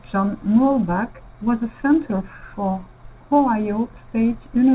John Muhlbach, was a center for Ohio State